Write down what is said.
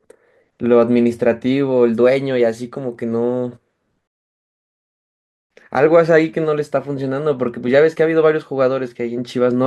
lo administrativo, el dueño y así como que no, algo es ahí que no le está funcionando, porque pues ya ves que ha habido varios jugadores que ahí en Chivas no